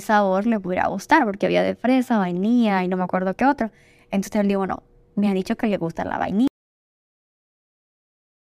sabor le pudiera gustar? Porque había de fresa, vainilla y no me acuerdo qué otro. Entonces él dijo, bueno, me ha dicho que le gusta la vainilla.